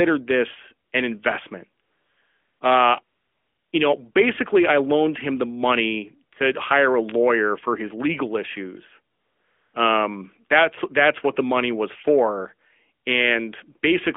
this an investment. Uh, you know, basically, I loaned him the money to hire a lawyer for his legal issues. Um, that's that's what the money was for, and